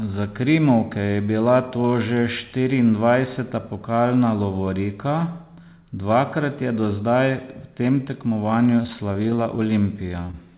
Za krimovke je bila to že štiriindvajseta pokalna lovorika, dvakrat je do zdaj v tem tekmovanju slavila Olimpija.